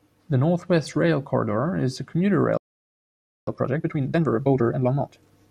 The Northwest Rail Corridor is a commuter rail project between Denver, Boulder, and Longmont.